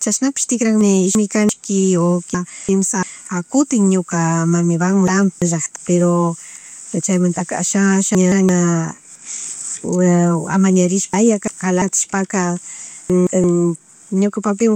chashnapish tigrakmi kani ishcki o quimsha kutin ñuka mamibaman, llacktama, pero asha asha ña amañarishkalaya katishpaka, ñuka papiwan